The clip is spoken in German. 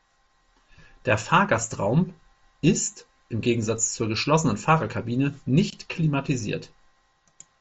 Der Fahrgastraum ist, im Gegensatz zur geschlossenen Fahrerkabine, nicht klimatisiert.